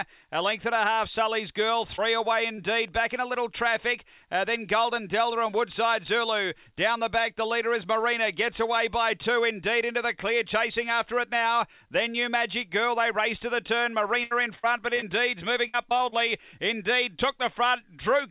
A length and a half, Sully's girl. Three away indeed. Back in a little traffic. Uh, then Golden Delta and Woodside Zulu. Down the back, the leader is Marina. Gets away by two indeed into the clear, chasing after it now. Then New Magic Girl. They race to the turn. Marina in front, but indeed's moving up boldly. Indeed took the front, drew